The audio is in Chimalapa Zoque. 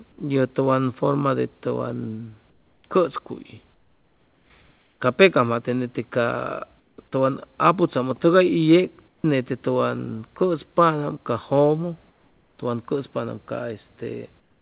ye tʉwan forma de tʉwan cʉscuy ca pecam jate nete ca tʉwan aputzamʉ tʉgay y yeg nete tʉwan cʉspaam ca jʉmʉ, tʉwan cʉspanam ca este